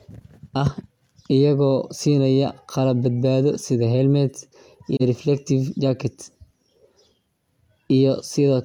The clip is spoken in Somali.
ah iyaga oo siinaya qalab badbaado sida helmets iyo reflective jackets iyo sidoo